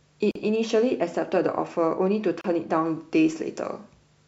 it initially accepted the offer only to turn it down days later